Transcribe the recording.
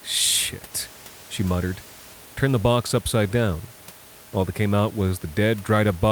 Shit, she muttered. Turned the box upside down. All that came out was the dead, dried up